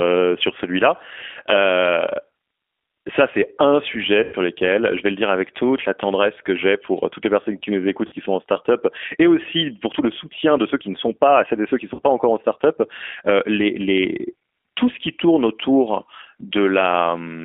euh, sur celui-là. Euh, ça, c'est un sujet lequel je vais le dire avec toute la tendresse que j'ai pour euh, toutes les personnes qui nous écoutent, qui sont en start-up et aussi pour tout le soutien de ceux qui ne sont pas, à celles et ceux qui ne sont pas encore en start-up, les, Tout ce qui tourne autour de la... Hum,